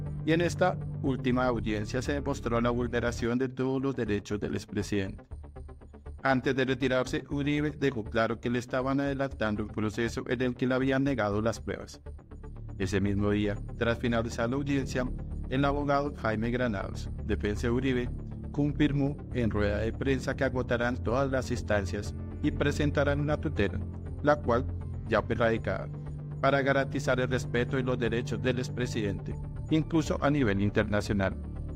y en esta última audiencia se demostró la vulneración de todos los derechos del expresidente. Antes de retirarse, Uribe dejó claro que le estaban adelantando un proceso en el que le habían negado las pruebas. Ese mismo día, tras finalizar la audiencia, el abogado Jaime Granados, defensa de Uribe, confirmó en rueda de prensa que agotarán todas las instancias y presentarán una tutela, la cual ya fue radicada, para garantizar el respeto y los derechos del expresidente incluso a nivel internacional,